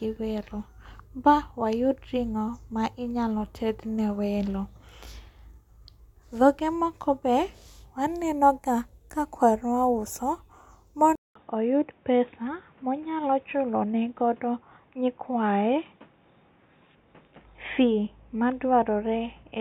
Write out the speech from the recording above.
welo ba wayud ring'o ma inyalo tedne welo. Dhoge moko be wanenoga ka kwarwa uso mondo oyud pesa monyalo chulone godo nykwaye fee madwarore e